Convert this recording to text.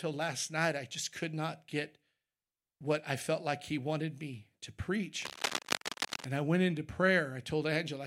till last night, I just could not get what I felt like he wanted me to preach. And I went into prayer. I told Angela, I